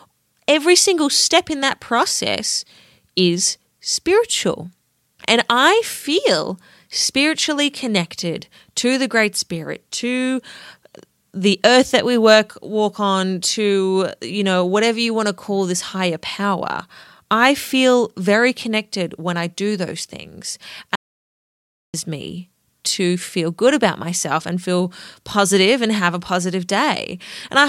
every single step in that process is spiritual. And I feel spiritually connected to the Great Spirit, to the earth that we work walk on to you know whatever you want to call this higher power i feel very connected when i do those things me to feel good about myself and feel positive and have a positive day and i